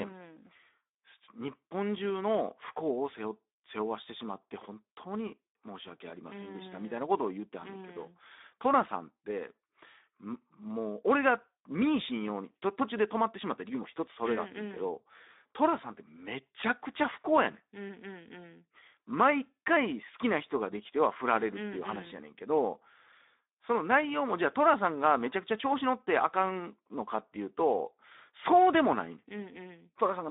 うん日本中の不幸を背負背負わしてしまって本当に申し訳ありませんでしたみたいなことを言ってはんねんけど、うん、トラさんってもう俺が見いひんように途中で止まってしまった理由も一つそれがあってんけど、うんうん、トラさんってめちゃくちゃ不幸やねんうんうんうん、毎回好きな人ができては振られるっていう話やねんけど、うんうんその内容もじゃあトラさんがめちゃくちゃ調子乗ってあかんのかっていうとそうでもないね、うんうん、トラさんが